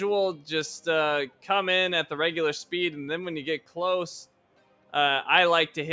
usual, just uh, come in at the regular speed, and then when you get close, uh, I like to